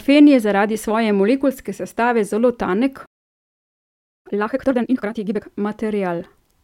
Grafen je zaradi svoje molekulske sestave zelo tanek, lahek, trden in hkrati gibek material.